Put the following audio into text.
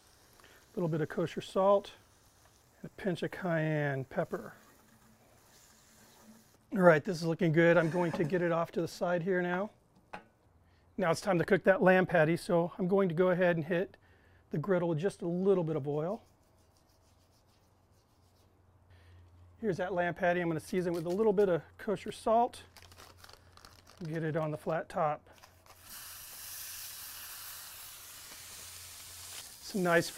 a little bit of kosher salt, and a pinch of cayenne pepper. All right, this is looking good. I'm going to get it off to the side here now. Now it's time to cook that lamb patty, so I'm going to go ahead and hit the griddle with just a little bit of oil. Here's that lamb patty. I'm going to season with a little bit of kosher salt. Get it on the flat top. some nice